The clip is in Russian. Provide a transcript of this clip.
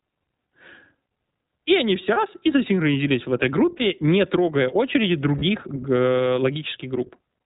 И они все раз и засинхронизились в этой группе, не трогая очереди других логических групп.